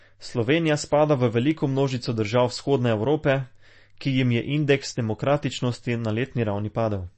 Slovenija spada v veliko množico držav Vzhodne Evrope, ki jim je indeks demokratičnosti na letni ravni padel.